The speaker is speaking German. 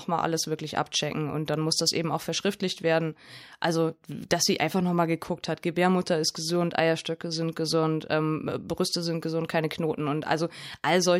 mal alles wirklich abchecken und dann muss das eben auch verschriftlicht werden. Also, dass sie einfach nochmal geguckt hat, Gebärmutter ist gesund, Eierstöcke sind gesund, ähm, Brüste sind gesund, keine Knoten und also all